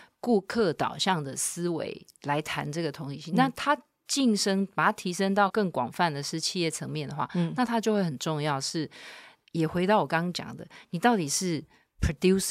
顾客导向的思维来谈这个同理心，那他晋升把它提升到更广泛的是企业层面的话，嗯，那他就会很重要，是也回到我刚刚讲的，你到底是 producer